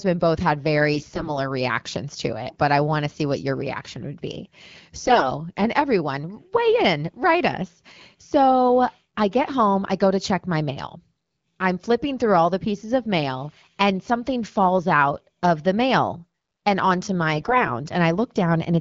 husband both had very similar reactions to it, but I want to see what your reaction would be. So, and everyone, weigh in, write us. So, I get home, I go to check my mail. I'm flipping through all the pieces of mail and something falls out of the mail and onto my ground. And I look down and